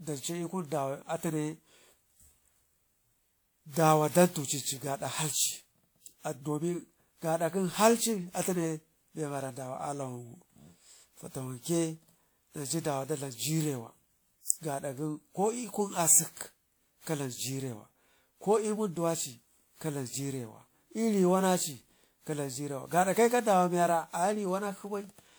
dancu l'kun dawa atune dawa dantutici gaada halci domin halci atune be wara dawa alawangu feta wanke nencu dawa da dlam jirewa gaada gən ko l'kun asək ka dlam jirewa ko l'mundawaci ka dlam jirewa l'ri wanaci ka dalam jirewa gaada kaikan dawa miwara aye riwanakshi bai.